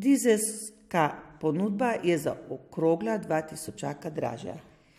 Dizelska ponudba je za okrogla dva tisočaka dražja.